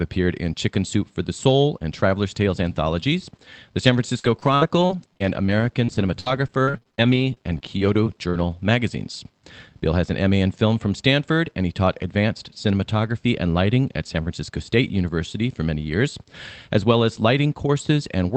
appeared in Chicken Soup for the Soul and Traveler's Tales anthologies, the San Francisco Chronicle, and American Cinematographer, Emmy, and Kyoto Journal magazines. Bill has an MA in film from Stanford, and he taught advanced cinematography and lighting at San Francisco State University for many years, as well as lighting courses and